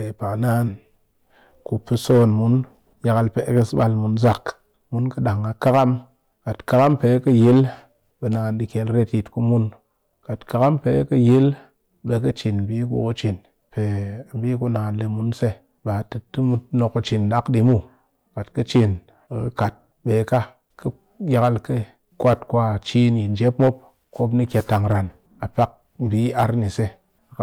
paa naan ku pe son mun yakal eis bal mun zak, mun ki dang a kham kat kham pe kɨ yil bi naan di kyel retyit ku mun kat khakam pe ki yil be ka cin mbi ku ka cin pe a mbi ku naan le mun se ba ti te mu nok cin dak di muw, kat ka cin bi kɨ kat bee ka yakal ka kwat chin yi njep mop ku mop ni ki tang ran a pak arr ni se kat ka